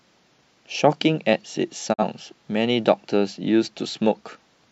shocking as it sounds many doctors used to smoke